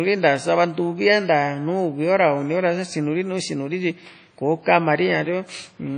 ri nta sava ntuvi a nta nùù uvi hora uni hora ra sinuri nùù sinuri tyi ko ka´mari a tyo